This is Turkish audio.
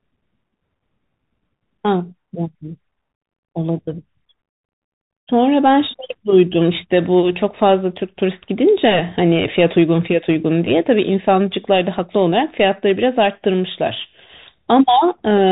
Ha, yani olabilir. Sonra ben şey duydum işte bu çok fazla Türk turist gidince hani fiyat uygun fiyat uygun diye tabii insancıklar da haklı olarak fiyatları biraz arttırmışlar. Ama e,